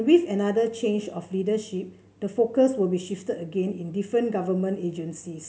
with another change of leadership the focus will be shifted again in different government agencies